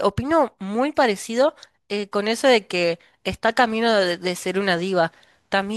opino muy parecido eh, con eso de que está camino de, de ser una diva. También